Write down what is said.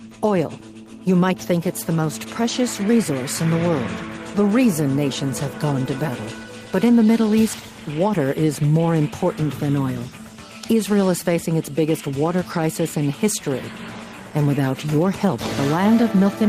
Oil. You might think it's the most precious resource in the world, the reason nations have gone to battle. But in the Middle East, water is more important than oil. Israel is facing its biggest water crisis in history. And without your help, the land of milk and